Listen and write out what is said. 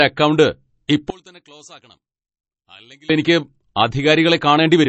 Account ഇപ്പോൾ തന്നെ close ആക്കണം, അല്ലെങ്കിൽ എനിക്ക് അധികാരികളെ കാണേണ്ടി വരും.